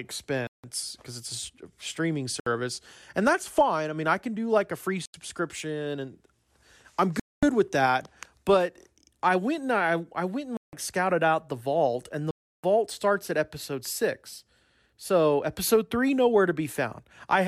expense because it's a streaming service. And that's fine. I mean, I can do like a free subscription and I'm good with that. But I went and I, I went and like scouted out the vault and the vault starts at episode six. So episode three nowhere to be found. I